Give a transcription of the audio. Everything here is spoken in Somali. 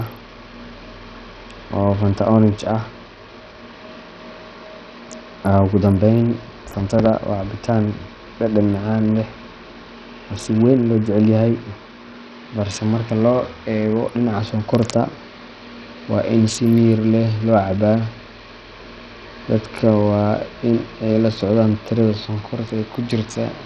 ah oo Fanta Orange ah, Ugu dambayn, Fantada waa cabitaan dhadhan macaan leh oo si weyn loo jecel yahay, balse marka laga eego dhinaca sonkorta, waa in si miyir leh loo cabaa. Dadka waa in ay la socdaan tirada sonkorta ee ku jirta